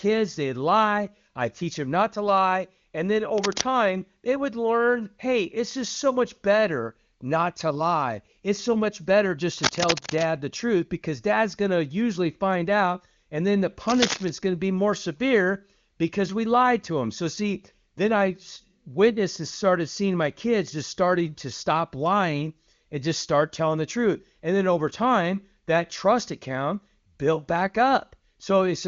kids, they'd lie. I teach them not to lie, and then over time, they would learn. Hey, it's just so much better not to lie. It's so much better just to tell dad the truth because dad's gonna usually find out, and then the punishment's gonna be more severe because we lied to him. So see, then I witnessed and started seeing my kids just starting to stop lying and just start telling the truth, and then over time, that trust account built back up. So it's